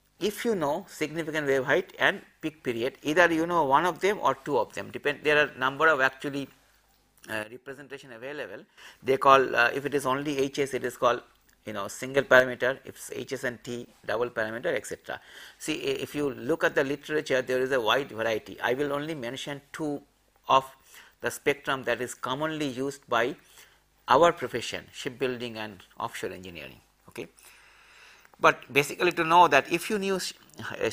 if you know significant wave height and peak period either you know one of them or two of them depend there are number of actually uh, representation available they call uh, if it is only hs it is called you know single parameter if hs and t double parameter etc see if you look at the literature there is a wide variety i will only mention two of the spectrum that is commonly used by our profession shipbuilding and offshore engineering okay but basically to know that if you knew a